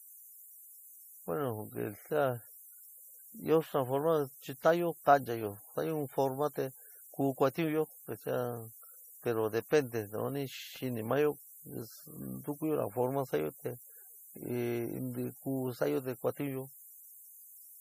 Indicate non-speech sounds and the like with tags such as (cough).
Bueno, (unintelligible) ɨó xaán formade chita'anyo kancháyo sa'ayo in forma te ku kuati'unyo que sea pero depende no ni xiní maáyo ntukuyó na forma sa'ayo te (hesitation) in ntɨí ku sa'ayo te kuatiúnyo.